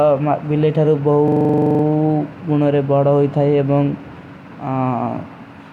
ମନନେ କୁ ନିଜଵ ଆରାମ୍ଚେ ଗୋଡେ ମନିଷ୍ଯୋର ପତ୍ଥା ହରତା କୁ ନିଜଵ ଔର